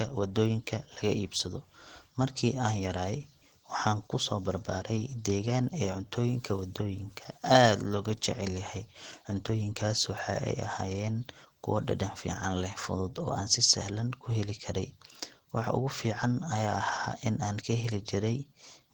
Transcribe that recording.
waddooyinka laga iibsado. Markii aan yaraaye waxaan ku soo barbaaray deegaan ay cuntooyinka waddooyinka aad looga jecel yahay. Cuntooyinkaas waxay ahaayeen kuwo dhadhan fiican leh, fudud oo aan si sahlan ku heli karay. Waxa ugu fiican ayaa ahaa in aan ka heli jiray